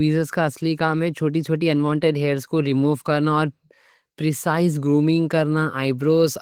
ٹویزرز کا اصلی کام ہے چھوٹی چھوٹی اَن وانٹڈ ہیرز کو ریموو کرنا اور پریسائز گرومنگ کرنا آئی بروز،